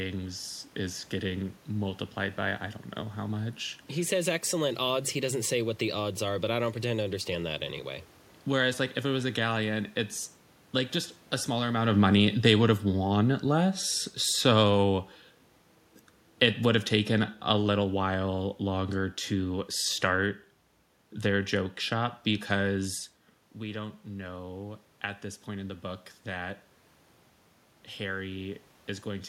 savings is getting multiplied by I don't know how much. He says excellent odds. He doesn't say what the odds are, but I don't pretend to understand that anyway. Whereas, like, if it was a galleon, it's like just a smaller amount of money, they would have won less. So it would have taken a little while longer to start their joke shop because we don't know at this point in the book that Harry is going to